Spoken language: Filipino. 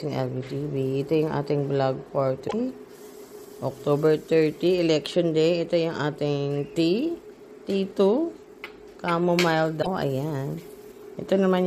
LVTV. Ito yung ating vlog for today. October 30, Election Day. Ito yung ating tea. t 2. Chamomile Ayan. Ito naman